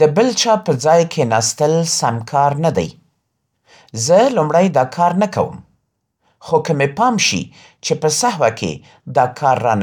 د بل چا په ځای کېناستل سم کار نه دی. زه لومړی دا کار نه کوم. خو که مې پام شي چې په سهوه کې دا کار رانه